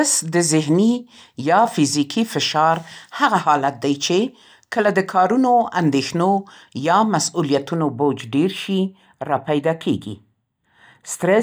د ذهني یا فزیکي فشار هغه حالت دی چې کله د کارونو، اندېښنو یا مسؤلیتونو بوج ډېر شي، راپیدا کېږي. سترس